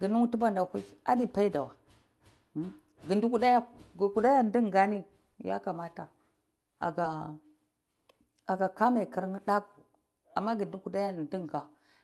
kuhi adu baidawa, kuda a dirkani yakamada kakasoi, kaje kame girye daku, ammi guda kuda dinka